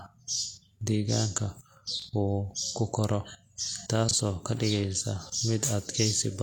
deegaanka uu ku koro, taasoo ka dhigaysa mid adkaysi